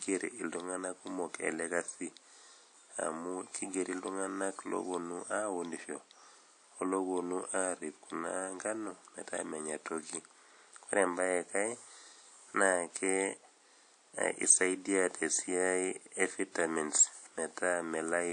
iltung'anak kumok ele kasi amu kigeri iltung'anak loponu aunisho oloponu arrip kuna nkano metaa menya toki ore embaye kae naa ke isaidia tesiai e vitamins metaa melayu